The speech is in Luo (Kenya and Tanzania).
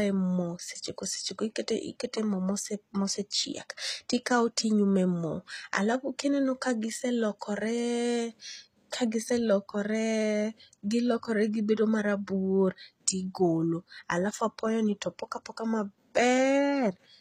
mo sechego sechego ikete e mo mosechiel tikawe tinyume mo alafu kineno kagiselokore kagiselokore gilokore gibedo marabuor tigolo, alafu apoyoni to ipoko apoka maber